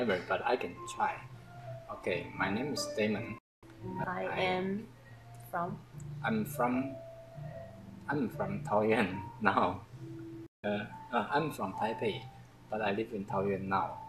memory, but I can try. Okay, my name is Damon. I, I am from. I'm from. I'm from Taoyuan now. Uh, uh, I'm from Taipei. But I live in Taoyuan now,